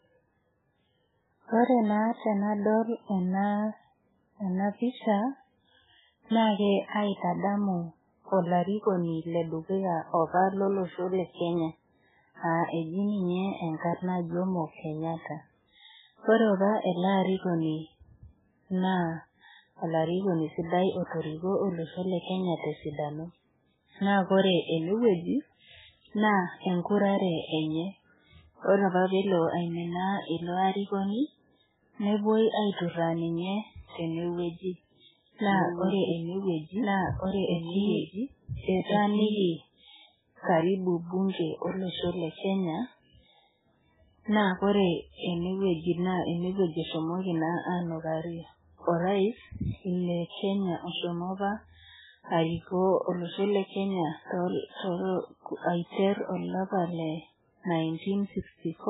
Ore naa tenadol enapisha, na ke aitadamu olarikoni ledukuya apa lolosho le Kenya. Ah eji ninye enkarna Jomo Kenyatta. Ore apa ele arikoni naa, olarikoni sidai otoriko olosho le Kenya tesidano. Naa kore enewueji, naa enkurare enye. Ore apa pelo aiminaa ilo arikoni, nepoi aiturraa ninye tenewueji. Naa ore enewueji, etii etaaniki karibu bunke olosho le Kenya, naa kore enewueji naa enewueji eshomoki naa anukarie orais le Kenya oshomo apa arikoo olosho le Kenya aiter olapa le nineteen-sixty-four,